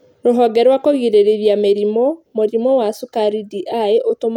Rũhonge rwa kũgirĩrĩria mĩrimũ. Mũrimũ wa cukari (DI) ũtũmaga